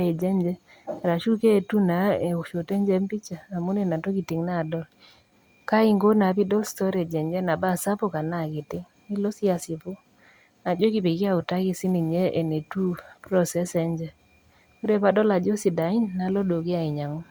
enye ashu kaji etiu naa eoshoto enye empisha, amu Nena naa nalo adol, Kai inko naa piidol storage enye tanaa sapuk anaa kiti. Nilo sii asiu ajoki peyie autaki siininye enetiu processor enye. Ore pee adol ajo sidain , nalo dukuya ainyang'u.